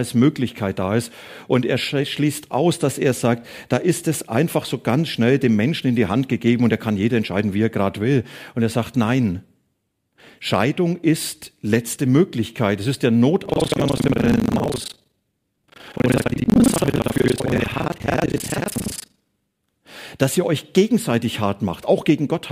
als Möglichkeit da ist. Und er schließt aus, dass er sagt, da ist es einfach so ganz schnell dem Menschen in die Hand gegeben und er kann jeder entscheiden, wie er gerade will. Und er sagt, nein. Scheidung ist letzte Möglichkeit. Es ist der Notausgang aus dem brennenden Haus. Und er sagt, die Ursache dafür ist eure Härte des Herzens. Dass ihr euch gegenseitig hart macht, auch gegen Gott